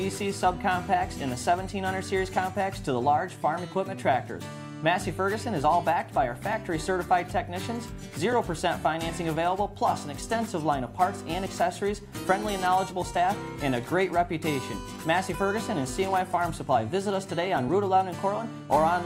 GC subcompacts and the 1700 series compacts to the large farm equipment tractors. Massey Ferguson is all backed by our factory certified technicians, 0% financing available, plus an extensive line of parts and accessories, friendly and knowledgeable staff, and a great reputation. Massey Ferguson and CNY Farm Supply. Visit us today on Route 11 in Cortland, or